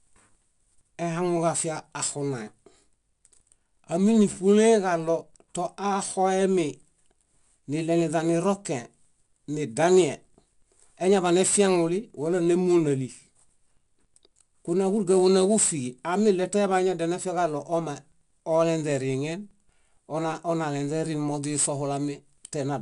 ehaŋuġafia axunae. áminiṗulẽe kaɭo toaxoemi niɭeniźanirokẽe, nidanie, eñaḃanefiaŋuli wala némunali. Kunaġuriga kunaġufiġu amiɭetoeḃaeñadianefiaġaɭo omeolenźeriiŋe, onalenźerin moźisohulami